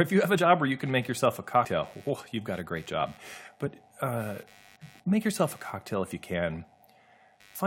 if you have a job where you can make yourself a cocktail, oh, you've got a great job. But uh, make yourself a cocktail if you can find